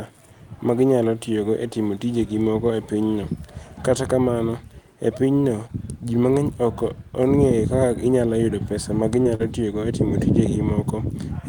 ma giniyalo tiyogo e timo tije moko e piny no. Kata kamano, e piny no, ji manig'eniy ok onig'eyo kaka iniyalo yudo pesa ma giniyalo tiyogo e timo tije moko